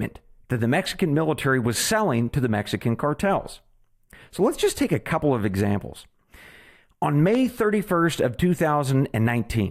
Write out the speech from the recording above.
that the Mexican military was selling to the Mexican cartels. So let's just take a couple of examples. On May 31st of 2019,